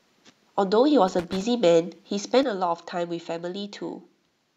although he was A busy man he spent A lot of time with family too